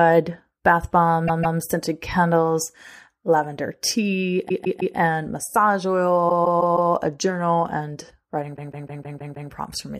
Eod bath bombs, scented candles, lavender tea, and massage oil, a journal, and writing prompts for me